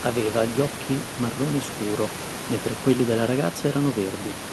Aveva gli occhi marrone scuro, mentre quelli della ragazza erano verdi.